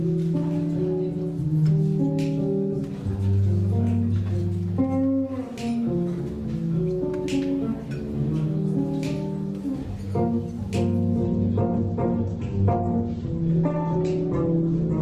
Música